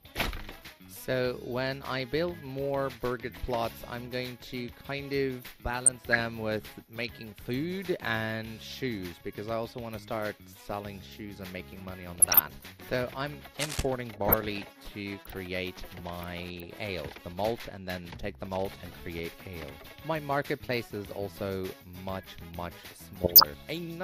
So when I build more burgage plots, I'm going to kind of balance them with making food and shoes because I also want to start selling shoes and making money on that. So I'm importing barley to create my ale, the malt, and then take the malt and create ale. My marketplace is also much, much smaller.